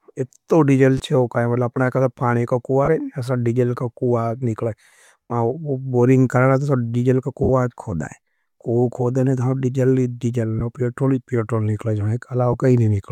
इतू डिजल छे हो खाए अपना एका का कूआ रहे असा का डिजल का कूआ निखलाए बोरिंग कर मैं आते पर डिजल का कूाँका शिर्फ कर गाए। कूँ कर देने दे लिए डिजल ले डिजल ले प्यरोली प्यरोल निखलाएजो अलाओ कई निमी